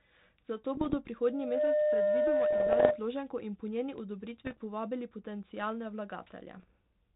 Zato bodo prihodnji mesec predvidoma izdali zloženko in po njeni odobritvi povabili potencialne vlagatelje.